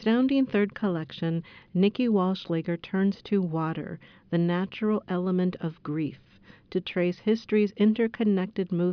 astounding third collection, Nikki Wallschlaeger turns to water, the natural element of grief, to trace history's interconnected